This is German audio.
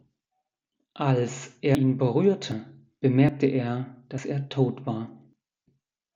Als er ihn berührte, bemerkte er, dass er tot war.